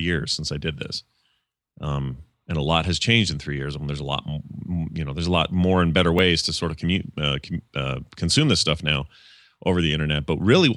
years since I did this. Um, and a lot has changed in three years. I mean, there's a lot, you know, there's a lot more and better ways to sort of commute, uh, uh, consume this stuff now over the internet. But really,